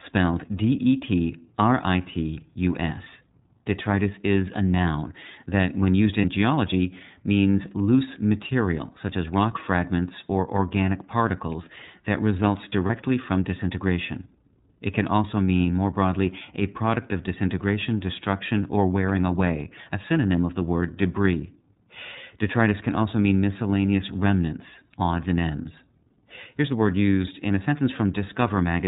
spelled D E T R I T U S. Detritus is a noun that, when used in geology, means loose material, such as rock fragments or organic particles, that results directly from disintegration. It can also mean, more broadly, a product of disintegration, destruction, or wearing away, a synonym of the word debris. Detritus can also mean miscellaneous remnants, odds and ends. Here's the word used in a sentence from Discover magazine